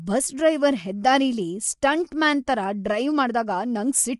bus driver ಹೆದ್ದಾರಿಲಿ stuntman ತರ drive ಮಾಡ್ದಾಗ ನಂಗ್ ಸಿಟ್